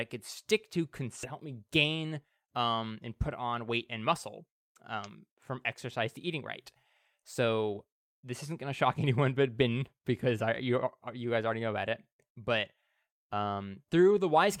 I could stick to consistently help me gain um, and put on weight and muscle um, from exercise to eating right. So, this isn't going to shock anyone but Ben, because I, you, you guys already know about it. But um, through the wise